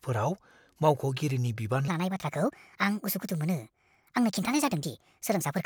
आन्जादफोराव मावख'गिरिनि बिबान लानाय बाथ्राखौ आं उसुखुथु मोनो। आंनो खिन्थानाय जादों दि सोलोंसाफोरखौ